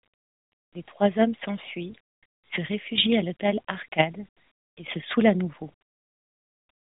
Les trois hommes s'enfuient, se réfugient à l'hôtel Arcade, et se soûlent à nouveau.